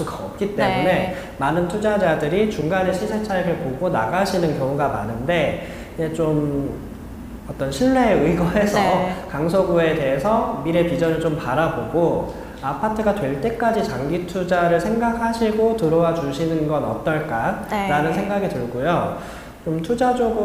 수가 없기 네. 때문에 네. 많은 투자자들이 중간에 시세 차익을 보고 나가시는 경우가 많은데 좀 어떤 신뢰에 의거해서 네. 강서구에 대해서 미래 비전을 좀 바라보고 아파트가 될 때까지 장기 투자를 생각하시고 들어와 주시는 건 어떨까라는 네. 생각이 들고요. 좀 투자적으로